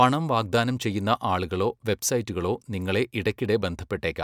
പണം വാഗ്ദാനം ചെയ്യുന്ന ആളുകളോ വെബ്സൈറ്റുകളോ നിങ്ങളെ ഇടയ്ക്കിടെ ബന്ധപ്പെട്ടേക്കാം.